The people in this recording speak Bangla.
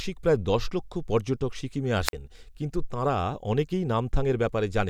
প্রায় দশ লক্ষ পর্যটক সিকিমে আসেন, কিন্তু তাঁরা অনেকেই নামথাংয়ের ব্যাপারে জানেন